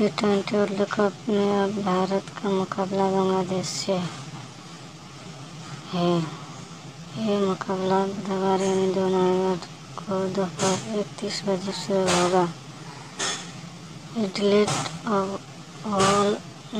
T twenty world cup में अब भारत का मुकाबला बांग्लादेश से है ये मुकाबला बुधवार यानी दो नवंबर को दोपहर इकतीस बजे शुरू होगा एथलीट ऑल